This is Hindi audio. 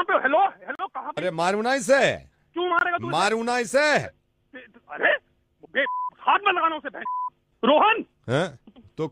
पे हेलो हेलो कहाँ अरे मारू ना इसे क्यों मारेगा तू मारू ना इसे अरे हाथ में लगाना उसे रोहन हाँ? तो,